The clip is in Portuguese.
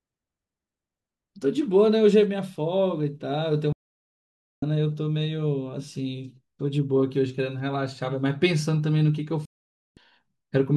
Tô de boa, né? Hoje é minha folga e tal. Eu tenho semana e eu tô meio assim, tô de boa aqui hoje, querendo relaxar, velho, mas pensando também no que que eu Quero